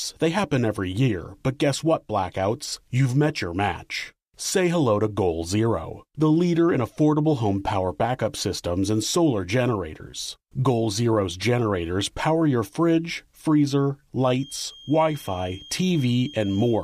They happen every year, but guess what, blackouts? You've met your match. Say hello to Goal Zero, the leader in affordable home power backup systems and solar generators. Goal Zero's generators power your fridge, freezer, lights, Wi Fi, TV, and more